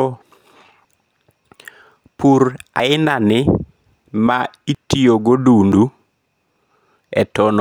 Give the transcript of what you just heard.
pur ahinani ma otiyo gi odundu e tono